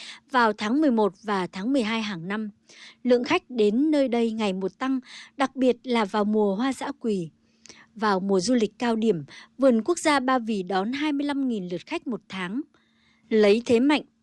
vào tháng 11 và tháng 12 hàng năm. Lượng khách đến nơi đây ngày một tăng, đặc biệt là vào mùa hoa dã quỳ. Vào mùa du lịch cao điểm, vườn quốc gia Ba Vì đón 25.000 lượt khách một tháng. Lấy thế mạnh,